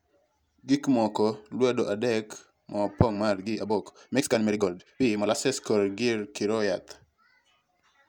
gikmoko: lwedo adek maopong' mar gi obok mexican merigold, pii, molasses kod gir kiro yath